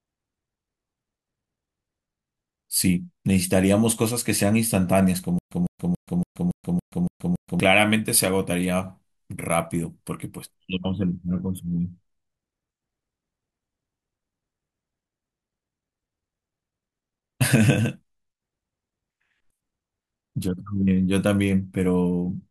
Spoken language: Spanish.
Sí, necesitaríamos cosas que sean instantáneas, como claramente se agotaría rápido, porque pues lo vamos a empezar a consumir. Yo también, yo también, pero